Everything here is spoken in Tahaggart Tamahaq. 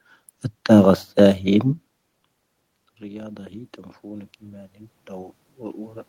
ⴰⵜⵜⴰⵔⴰ ⵙⴰⵀⵉⵎ. ⵔⵉⵢⴰⴷⴰⵀⵉ ⵜⵓⵎⴼⵓⵏⴰ ⴽⵉⵎⴰⵏⵉⵎ ⵜⴷⵡⴼⵓ ⴰⵓⵔⴰⴷ